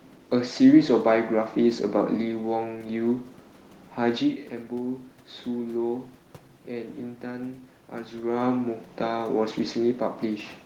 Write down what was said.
A series of biographies about Lee Wung Yew Haji Ambo Sooloh and Intan Azura Mokhtar was recently published